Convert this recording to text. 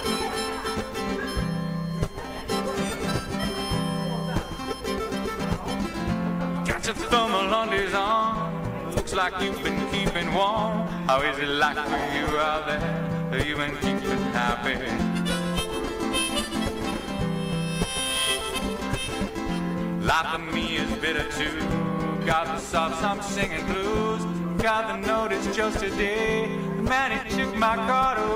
a thermal on his arm. Looks like you've been keeping warm. How is it like for you out there? Have you been keeping happy? Life for me is bitter too. Got the sobs, I'm singing blues. Got the notice just today. The man, he took my card